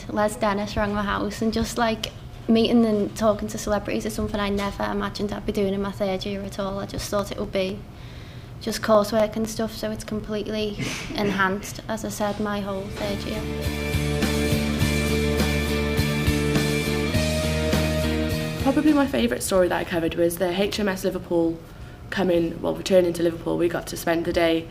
Les Dennis rang my house, and just like meeting and talking to celebrities is something I never imagined I'd be doing in my third year at all. I just thought it would be just coursework and stuff, so it's completely enhanced, as I said, my whole third year. probably my favourite story that I covered was the HMS Liverpool coming, well, returning to Liverpool. We got to spend the day